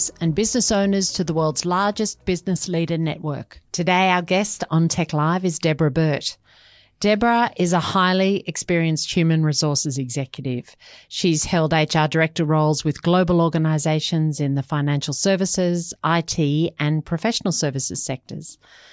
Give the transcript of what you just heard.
and business owners to the world's largest business leader network. Today, our guest on TEC Live is Deborah Burt. Deborah is a highly experienced human resources executive. She's held HR director roles with global organizations in the financial services, IT, and professional services sectors